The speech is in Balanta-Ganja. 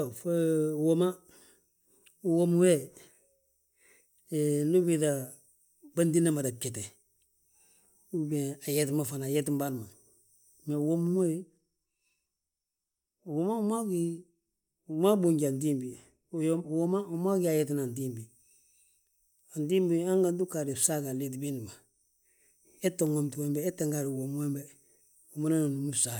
Iyoo, uwoma, uwomi we, hee ndu ubiiŧa, bântina mada bjete, uben yati ma fana, ayetim bâan ma. Mee uwoma wi, uwom ma, wu maa boonji antimbi, uwoma wu maa ga ayetna antimbi. Antimbi hanganti uu ggaade bsaage a liiti biindi ma, etan womti wembe, etan gaadi uwomi wembe, wi madana númi bsaage.